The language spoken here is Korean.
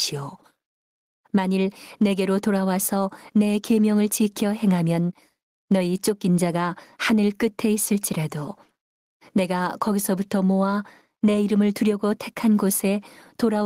것이요 만일 내게로 돌아와서 내 계명을 지켜 행하면 너희 쫓긴 자가 하늘 끝에 있을지라도 내가 거기서부터 모아 내 이름을 두려고 택한 곳에 돌아오게